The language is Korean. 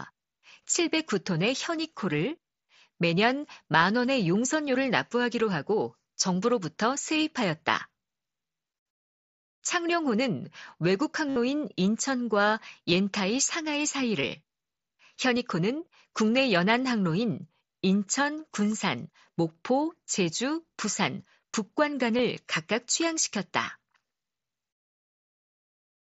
709톤의 현익호를 매년 만 원의 용선료를 납부하기로 하고 정부로부터 세입하였다. 창룡호는 외국 항로인 인천과 옌타이 상하이 사이를, 현익호는 국내 연안 항로인 인천, 군산, 목포, 제주, 부산, 북관간을 각각 취항시켰다.